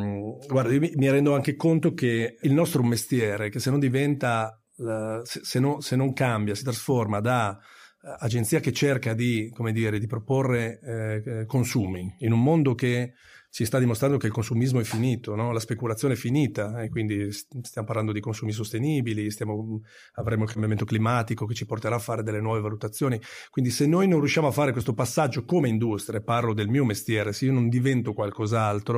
guarda, io mi, mi rendo anche conto che il nostro mestiere, che se non diventa, uh, se, se, no, se, non cambia, si trasforma da eh, agenzia che cerca di, come dire, di proporre uh, consumi in un mondo che si sta dimostrando che il consumismo è finito, no? la speculazione è finita e quindi stiamo parlando di consumi sostenibili, stiamo, avremo il cambiamento climatico che ci porterà a fare delle nuove valutazioni. Quindi se noi non riusciamo a fare questo passaggio come industria, parlo del mio mestiere, se io non divento qualcos'altro,